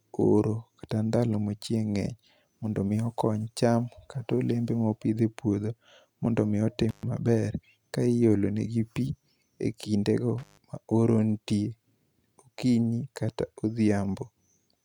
oro kata ndalo ma chieng' ngeny, mondo mi okony cham kata olembe mopidh e puodho mondo mi otim maber ka iolone gi pii e kindego ma oro nitie, kiny kata odhiambo